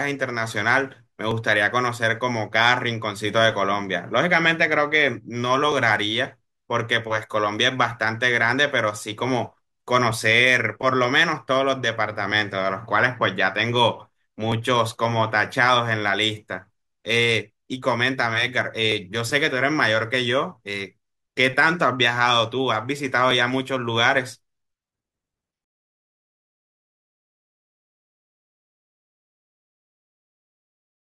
internacional, me gustaría conocer como cada rinconcito de Colombia. Lógicamente creo que no lograría, porque pues Colombia es bastante grande, pero sí como conocer por lo menos todos los departamentos, de los cuales pues ya tengo muchos como tachados en la lista. Eh, y coméntame, Edgar, eh, yo sé que tú eres mayor que yo. eh, ¿qué tanto has viajado tú? ¿Has visitado ya muchos lugares?